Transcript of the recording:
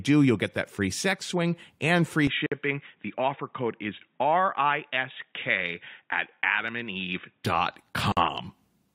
do, you'll get that free sex swing and free shipping. The offer code is R I S K at adamandeve.com.